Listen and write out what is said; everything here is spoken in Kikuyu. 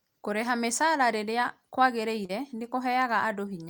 kũrĩha mĩcara rĩrĩa kwagĩrĩire nĩkũheaga andũ hinya